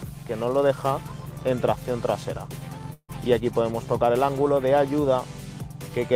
que nos lo deja en tracción trasera. Y aquí podemos tocar el ángulo de ayuda que